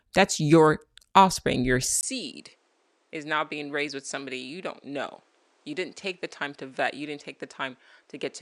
that's your offspring, your seed is now being raised with somebody you don't know. You didn't take the time to vet, you didn't take the time to get to